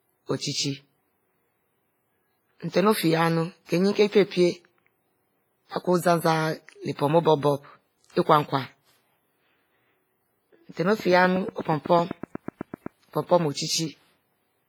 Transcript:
ochie-chic nten ofie yah kie nyin kie piepie zan, leh pom obubo uh kinn kinn nten ofie yah opamu ohie-chic